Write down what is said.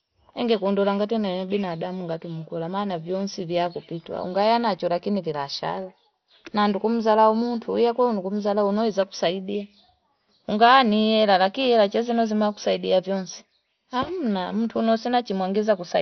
Enge kundulangati na mbina adamu nga kimukula. Maana vionsi viyako kituwa. Ungaya na achorakini virashala. Na ndukumuza lao mtu, uwe ndukumuza lao noo hiza kusaidia. Ungaya ni hila, lakini hila chazi nazima kusaidia vionsi. Hamna, mtu noo zina chimuangiza